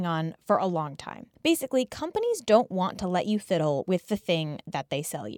on for a long time. Basically, companies don't want to let you fiddle with the thing that they sell you.